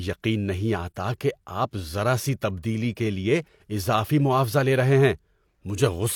یقین نہیں آتا کہ آپ ذرا سی تبدیلی کے لیے اضافی معاوضہ لے رہے ہیں۔ مجھے غصہ